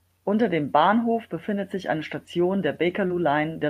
Unter dem Bahnhof befindet sich eine Station der Bakerloo Line der